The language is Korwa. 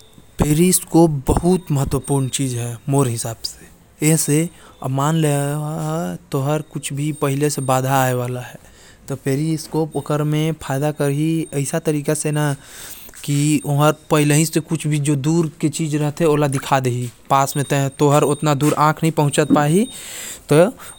पेरिस्कोप म एक लेंस लगे रहेल, जो दूर के चीज़ ल पास में दिखा देथे। जेकर से आये वाला बाधा के पता पहले